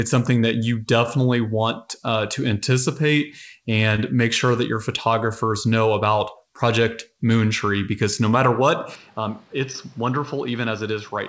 It's something that you definitely want uh, to anticipate and make sure that your photographers know about Project Moon Tree because no matter what, um, it's wonderful even as it is right now,